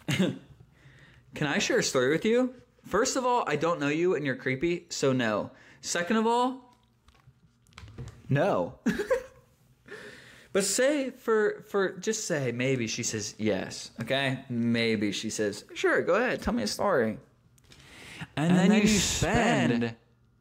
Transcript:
Can I share a story with you? First of all, I don't know you and you're creepy, so no. Second of all, no. but say for for just say maybe she says yes, okay? Maybe she says, "Sure, go ahead, tell me a story." And then you spend